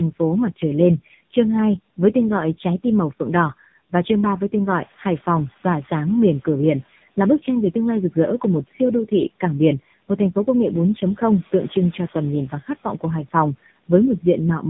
phố mặt trời lên, chương 2 với tên gọi Trái tim màu phượng đỏ và chương 3 với tên gọi Hải Phòng tỏa sáng miền cửa biển là bức tranh về tương lai rực rỡ của một siêu đô thị cảng biển, một thành phố công nghệ 4.0 tượng trưng cho tầm nhìn và khát vọng của Hải Phòng với một diện mạo